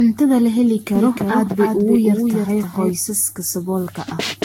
Cuntada la heli karo aad bay ugu yar tahay qoysaska saboolka ah.